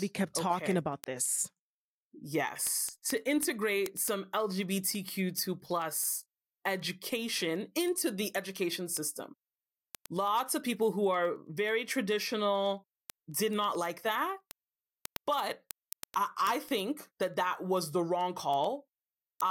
kept talking okay. about this. Yes. To integrate some LGBTQ2 plus education into the education system. Lots of people who are very traditional did not like that. But I, I think that that was the wrong call.